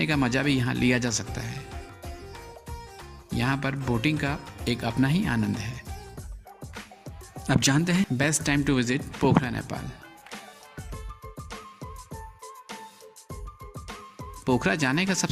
का मजा भी यहाँ लिया जा सकता है यहाँ पर बोटिंग का एक अपना ही आनंद है अब जानते हैं best time to visit Pokhara Nepal Pokhara जाने का सबसे